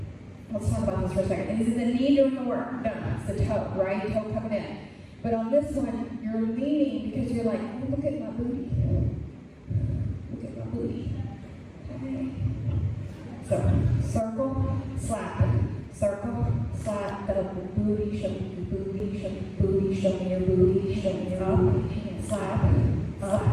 Let's talk about this for a second. And this is the knee doing the work. No, it's the toe, right? Toe coming in. But on this one, you're leaning because you're like, look at my booty. Look at my booty. So circle, slap, circle, slap, double booty, show me your booty, booty, show me your booty, hands up, slap, up,